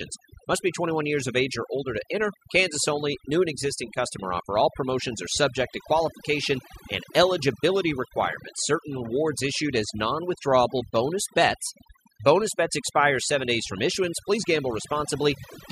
Must be 21 years of age or older to enter. Kansas only. New and existing customer offer. All promotions are subject to qualification and eligibility requirements. Certain rewards issued as non-withdrawable bonus bets – Bonus bets expire seven days from issuance. Please gamble responsibly.